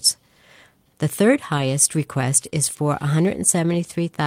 The third highest request is for $173,200